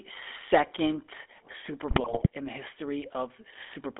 42nd Super Bowl in the history of Super